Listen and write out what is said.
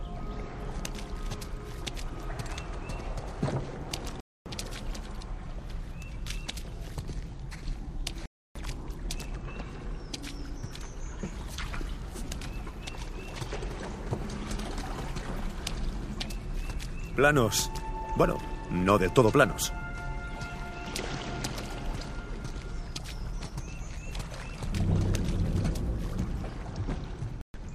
Planos. Bueno, no de todo planos.